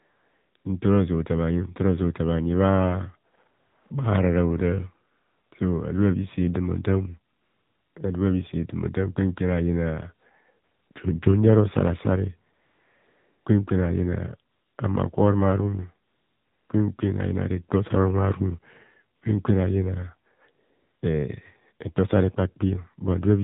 ntoroze ota bhanyim ntoroze otar bhaharara hora so adobhavi se damadamo adobhavi se dam adamo kwen kwen ayina tun tun gwa rosara sare kwen kwen ayina hama kwa horummarumo kwen kwen ayina retor sare ruma rum kwen kwen ayina e e retor sa rekpakpio bur ado bhavi